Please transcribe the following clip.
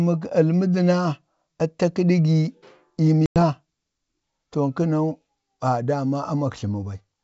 ma almədəa atəta tadii gi əmnya, too aŋkənau a dama amak jlama ɓai,